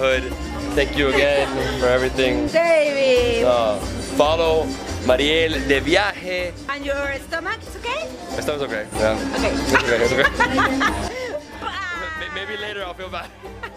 Thank you again for everything. David. Uh, follow Mariel de viaje. And your stomach is okay? stomach's okay, yeah. Okay. It's okay, it's okay. Maybe later I'll feel bad.